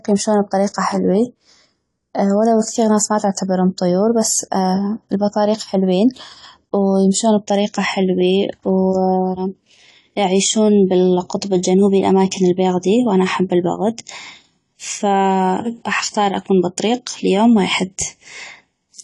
يمشون بطريقة حلوي ولو كثيغ ناس ما تعتبرم طيور بس البطاريق حلوين ويمشون بطريقة حلوي ويعيشون بالقطب الجنوبي الأماكن البيغدي وانا احب البغد فغاح اختار اكون بطريق ليوم ويحد